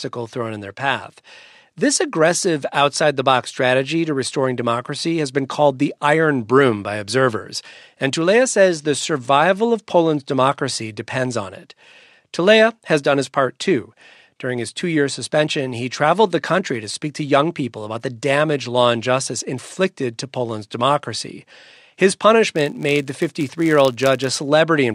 obstacle thrown in their path. This aggressive outside the box strategy to restoring democracy has been called the iron broom by observers, and Tuleya says the survival of Poland's democracy depends on it. Tuleya has done his part too. During his two year suspension, he traveled the country to speak to young people about the damage law and justice inflicted to Poland's democracy. His punishment made the 53 year old judge a celebrity in